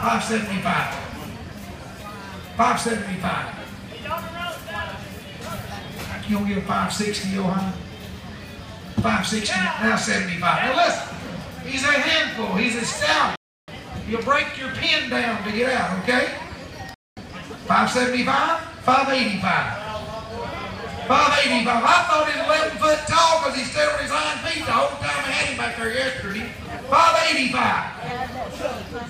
You don't get a 560, Ohio. 560, now 75. Now listen, he's a handful. He's a stallion. You'll break your pin down to get out, okay? 575, 585. 585. I thought he was 11 foot tall because he stood on his hind feet the whole time I had him back there yesterday. 585.